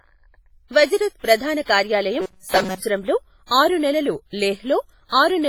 వజరత్ ప్రధాన కార్యాలయం సంవత్సరంలో ఆరు నెలలు లేహ్ లో, ఆరు